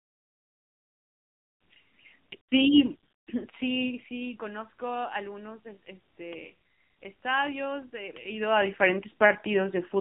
Sí, sí, sí, conozco algunos es- este, estadios, he he ido a diferentes partidos de